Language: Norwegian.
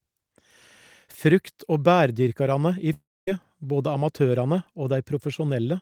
Frukt- og bærdyrkarane i fylket, både amatørane og dei profesjonelle,